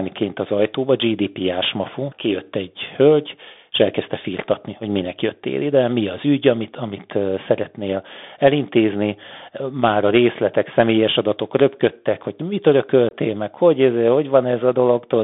kint az ajtóba, gdp s mafu, kijött egy hölgy, és elkezdte filtatni, hogy minek jöttél ide, mi az ügy, amit, amit szeretnél elintézni. Már a részletek, személyes adatok röpködtek, hogy mit örököltél, meg hogy, ez, hogy van ez a dolog, tudod,